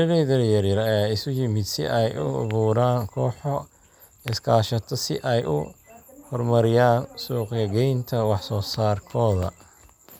Beeralayda yaryar ayaa isu yimid si ay u abuuraan kooxo iskaashato si ay u horumariyaan suuq-gaynta wax soo saarkooda.